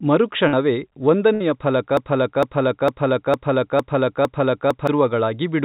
ಮರುಕ್ಷಣವೇ ಒಂದನೆಯ ಫಲಕ ಧನಧ್ರುವಗಳಾಗಿ